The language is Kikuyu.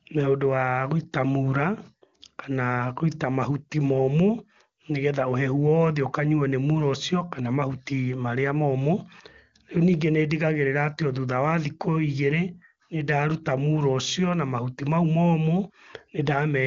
na ũndũ wa gũita muura kana gũita mahuti momũ, nĩgetha ũhehu wothe ũkanyuwo nĩ muura ũcio kana mahuti marĩa momũ. Rĩu ningĩ nĩndigagĩrĩra atĩ o thutha wa thikũ igĩrĩ nĩ ndaruta muura ũcio na mahuti ma u momũ, nĩndameheria